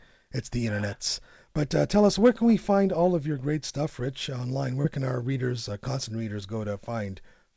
It's the internet's. But uh, tell us, where can we find all of your great stuff, Rich, online? Where can our readers, uh, constant readers, go to find